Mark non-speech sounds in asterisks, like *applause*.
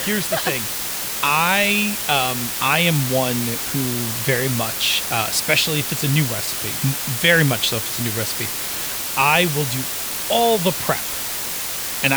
here's the thing. *laughs* I um I am one who very much uh, especially if it's a new recipe, very much so if it's a new recipe, I will do all the prep and